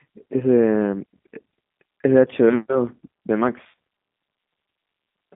Es de, es de HBO, de Max.